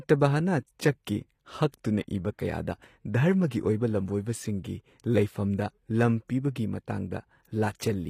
ꯁꯥꯇꯚꯥꯍꯅ ꯆꯛꯀꯤ ꯍꯛꯇꯨꯅ ꯏꯕ ꯀꯌꯥꯗ ꯙꯔꯃꯒꯤ ꯑꯣꯏꯕ ꯂꯝꯕꯣꯏꯕꯁꯤꯡꯒꯤ ꯂꯩꯐꯝꯗ ꯂꯝ ꯄꯤꯕꯒꯤ ꯃꯇꯥꯡꯗ ꯂꯥꯆꯜꯂꯤ꯫